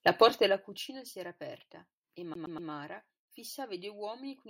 La porta della cucina si era aperta e Mara fissava i due uomini coi